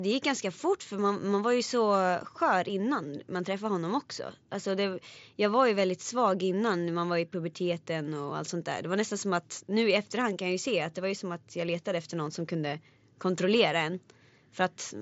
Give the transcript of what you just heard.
det gick ganska fort för man, man var ju så skör innan man träffade honom också. Alltså, det, jag var ju väldigt svag innan man var i puberteten och allt sånt där. Det var nästan som att nu i efterhand kan jag ju se att det var ju som att jag letade efter någon som kunde kontrollera en. För att